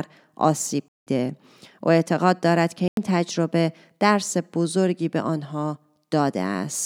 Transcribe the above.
آسیب دیده و اعتقاد دارد که این تجربه درس بزرگی به آنها داده است